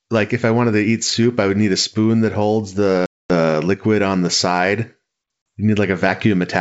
Like if I wanted to eat soup, I would need a spoon that holds the the liquid on the side. You need like a vacuum